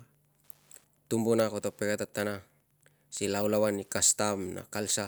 tumbuna koto pege tatana si lau lauan i kastam na culture